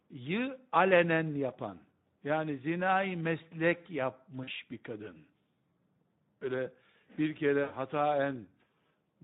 alenen yapan, yani zinayı meslek yapmış bir kadın. Öyle bir kere hataen